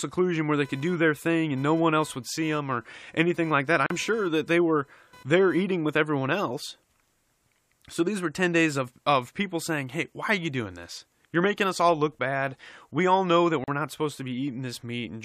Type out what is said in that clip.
seclusion where they could do their thing and no one else would see them or anything like that. I'm sure that they were there eating with everyone else. So these were 10 days of, of people saying, hey, why are you doing this? You're making us all look bad. We all know that we're not supposed to be eating this meat and